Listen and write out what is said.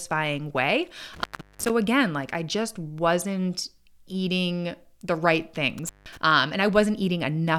satisfying way. so again, like I just wasn't eating the right things. Um, and I wasn't eating enough